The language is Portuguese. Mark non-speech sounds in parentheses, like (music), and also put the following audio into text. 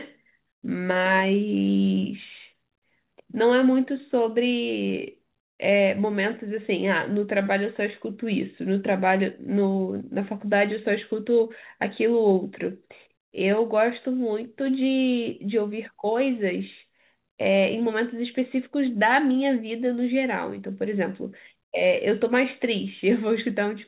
Mas não é muito sobre é, momentos assim, ah, no trabalho eu só escuto isso, no trabalho, no, na faculdade eu só escuto aquilo outro. Eu gosto muito de, de ouvir coisas é, em momentos específicos da minha vida no geral. Então, por exemplo, é, eu tô mais triste, (laughs) eu vou escutar um tipo